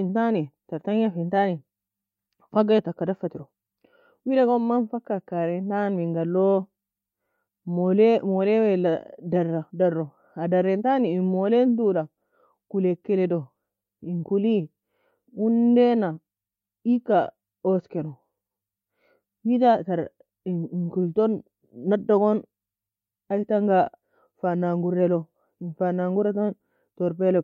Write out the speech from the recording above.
iwjintani, tar tagnafietani, Faghae taka daffa tiro, wida gon man fagkka aa karintani minga allo? Mole mole weala dara darro, aa darintani in molenntoula Kulleaka eledo, in kuli uondaena iygka oskeno, wida tar in in kulton nada gon aytanga fanangoura elo, in fanangoura tone torbeal